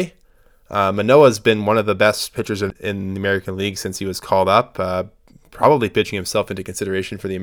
Uh, Manoah's been one of the best pitchers in, in the American League since he was called up, uh, probably pitching himself into consideration for the